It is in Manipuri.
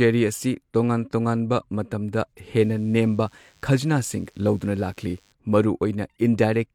ꯑꯁꯤ ꯇꯣꯉꯥꯟ ꯇꯣꯉꯥꯟꯕ ꯃꯇꯝꯗ ꯍꯦꯟꯅ ꯅꯦꯝꯕ ꯈꯖꯅꯥꯁꯤꯡ ꯂꯧꯗꯨꯅ ꯂꯥꯛꯂꯤ, ꯃꯔꯨꯑꯣꯏꯅ ꯏꯟꯗꯥꯏꯔꯦꯛ